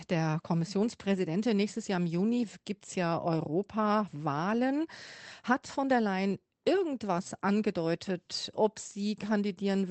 der Kommissionspräsidentin. Nächstes Jahr im Juni gibt's ja Europawahlen. Hat von der Leyen irgendwas angedeutet, ob sie kandidieren